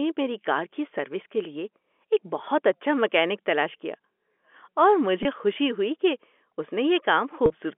میری کار کی سروس کے لیے ایک بہت اچھا میکینک تلاش کیا اور مجھے خوشی ہوئی کہ اس نے یہ کام خوبصورتی